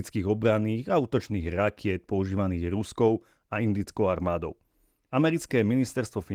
obranných a útočných rakiet používaných Ruskou a indickou armádou. Americké ministerstvo